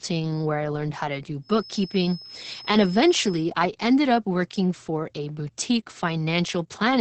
consulting where I learned how to do bookkeeping. And eventually, I ended up working for a boutique financial planning